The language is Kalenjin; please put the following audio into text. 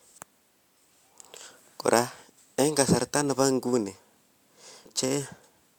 kora en kasarta nebo nguni Che